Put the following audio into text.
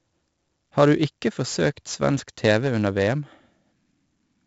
Har du ikke forsøkt svensk TV under VM?